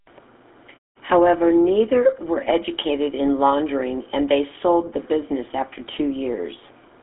However, neither were educated in laundering, and they sold the business after two years.